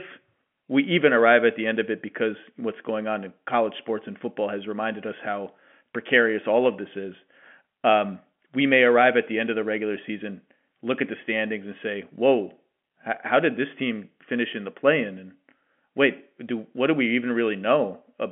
we even arrive at the end of it because what's going on in college sports and football has reminded us how precarious all of this is. Um, we may arrive at the end of the regular season, look at the standings and say, whoa, h- how did this team finish in the play in? And wait, do what do we even really know